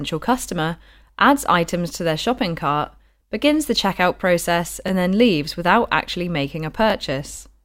customer, adds items to their shopping cart, begins the checkout process, and then leaves without actually making a purchase.